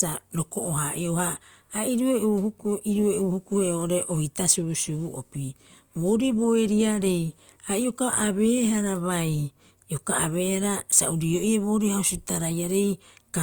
sa roko'ohaa'iou, ha a irue'uu hukuhe oo'ore ohita subu subu'opi, boorii bo eriarei ha ioka abeehara bai, ioka abeehara sa urii'o'ie boorii hausu taraiarei kaburaa'uropa